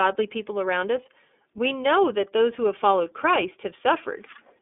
godly people around us, we know that those who have followed Christ have suffered.